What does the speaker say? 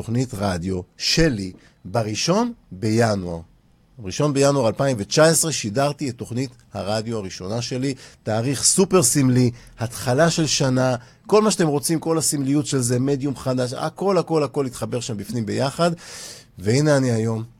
תוכנית רדיו שלי בראשון בינואר ראשון בינואר 2019 שידרתי את תוכנית הרדיו הראשונה שלי, תאריך סופר סמלי, התחלה של שנה, כל מה שאתם רוצים, כל הסמליות של זה, מדיום חדש, הכל הכל הכל התחבר שם בפנים ביחד. והנה אני היום,